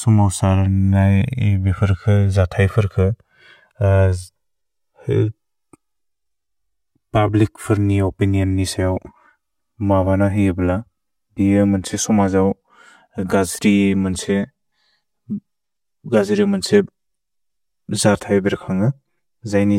सोम ओसर् नै बे फर्के, ज्थै फर्के, पब्लिक् फर्न् ओपिन्येन् नि स्उ, माब न हिब्ल। भे मुन्छ् सोम ज्उ गज्रि मुन्छ् ज्थै बेर्कन्ग, ज्इ नि